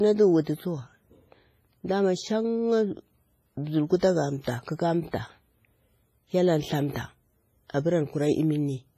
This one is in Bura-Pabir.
sanah tugu wutu, huwa damah sankha bzir kutagah amtah kakah amfah hyel am thlamtal abar an kura imini